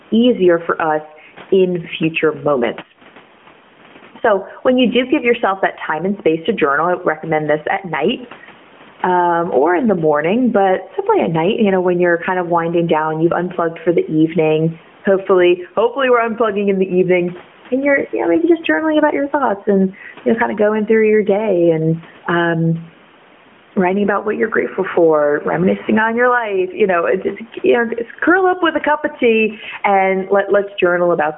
easier for us in future moments. So when you do give yourself that time and space to journal, I recommend this at night um, or in the morning, but definitely at night, you know, when you're kind of winding down, you've unplugged for the evening. Hopefully, hopefully we're unplugging in the evening and you're you know maybe just journaling about your thoughts and you know kind of going through your day and um, writing about what you're grateful for, reminiscing on your life. You know, just, you know, curl up with a cup of tea and let let's journal about